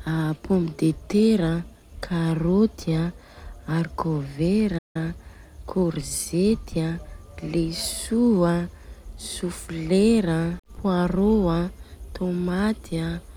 A pomme de terre an, karôty an, arkôvera, kôrzety, leso an, sofolera an, pôarô an, tomaty,